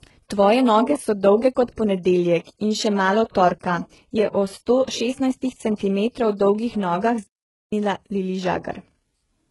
Tvoje noge so dolge kot ponedeljek in še malo torka, je o sto šestnajst centimetrov dolgih nogah zavzdihnila Lili Žagar.